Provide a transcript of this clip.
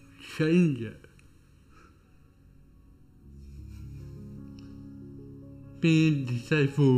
change it. Being disabled